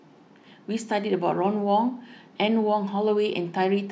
we studied about Ron Wong Anne Wong Holloway and Terry Tan